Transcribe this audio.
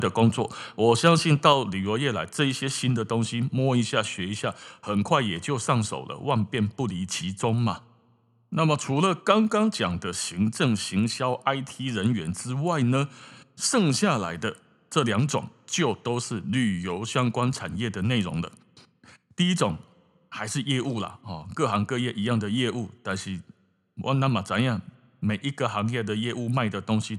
的工作，我相信到旅游业来，这一些新的东西摸一下学一下，很快也就上手了，万变不离其宗嘛。那么除了刚刚讲的行政、行销、IT 人员之外呢，剩下来的这两种就都是旅游相关产业的内容了。第一种。还是业务啦，哦，各行各业一样的业务，但是我那么怎样？每一个行业的业务卖的东西